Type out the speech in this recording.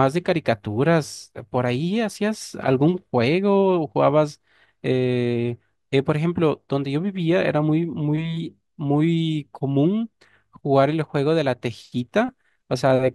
de caricaturas, ¿por ahí hacías algún juego? ¿Jugabas? eh, eh, por ejemplo, donde yo vivía era muy, muy, muy común jugar el juego de la tejita. O sea, de